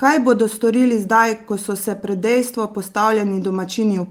Kaj bodo storili zdaj, ko so se pred dejstvo postavljeni domačini